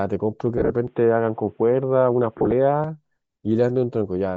te compro que de repente hagan con cuerda, unas poleas y le anden un tronco, ya,